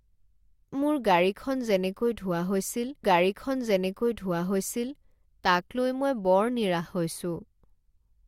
মোৰ গাড়ীখন যেনেকৈ ধোৱা হৈছিল তাক লৈ মই বৰ নিৰাশ হৈছোঁ।